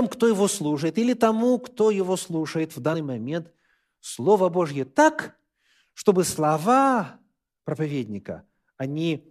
кто его слушает, или тому, кто его слушает в данный момент, Слово Божье так, чтобы слова проповедника, они